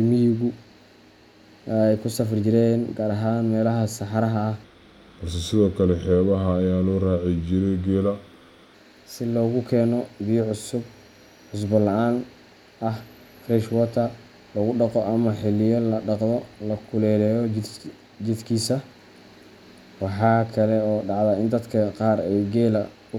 miyigu ku safri jireen, gaar ahaan meelaha saxaraha ah, balse sidoo kale xeebaha ayaa loo raaci jiray geela si loogu keeno biyo cusbo la'aan ah fresh water, loogu dhaqo, ama xilliyo la dhaqdo oo la kululeeyo jidhkiisa. Waxaa kale oo dhacda in dadka qaar ay geela u